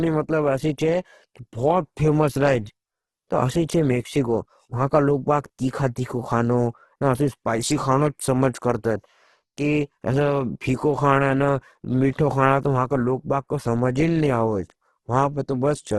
मतलब ऐसी थे बहुत फेमस रहेज तो ऐसी थे। मेक्सिगो महाँ का लोग बाग तीखा तीखा खानो न आसी स्पाइशी खानो थी समझ करते हजं। कि ऐसा फीको खाना न मीठो खाना तो महाँ का लोग बाग को समझीन न आओ हज। महाँ पर तो बस